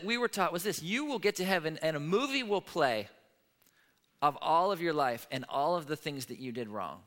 we were taught was this you will get to heaven, and a movie will play of all of your life and all of the things that you did wrong.